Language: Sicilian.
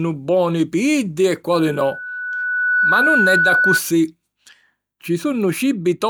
boni pi iddi e quali no". Ma nun è d'accussì. Ci sunnu cibi